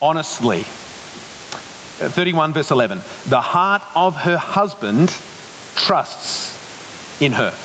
honestly. 31 verse 11. The heart of her husband trusts in her.